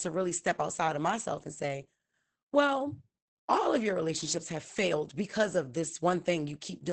to really step outside of myself and say, well, all of your relationships have failed because of this one thing you keep